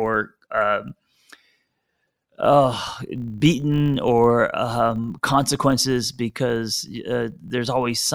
or um, uh, beaten or um, consequences because uh, there's always